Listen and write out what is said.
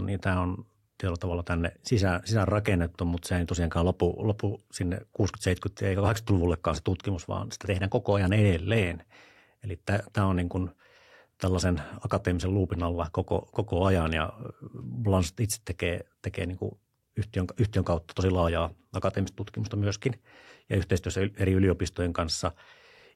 niin tämä on tietyllä tavalla tänne sisään, sisään rakennettu, mutta se ei tosiaankaan lopu, lopu sinne 60-, 70- eikä 80-luvullekaan se tutkimus, vaan sitä tehdään koko ajan edelleen. Eli tämä on niin kuin tällaisen akateemisen luupin alla koko, koko ajan ja Blanche itse tekee, tekee niin kuin yhtiön, yhtiön kautta tosi laajaa akateemista tutkimusta myöskin ja yhteistyössä eri yliopistojen kanssa –